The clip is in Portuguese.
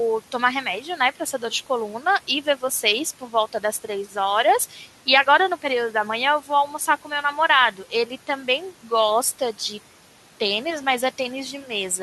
tomar remédio, né, para essa dor de coluna e ver vocês por volta das três horas. E agora, no período da manhã, eu vou almoçar com meu namorado. Ele também gosta de tênis, mas é tênis de mesa.